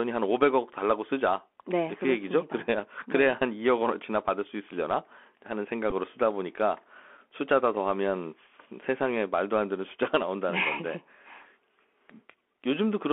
한 500억 달라고 쓰자. 네, 그 그렇습니다. 얘기죠. 그래야 그래야 네. 한 2억 원어치나 받을 수 있으려나 하는 생각으로 쓰다 보니까 숫자다 더하면 세상에 말도 안 되는 숫자가 나온다는 건데 요즘도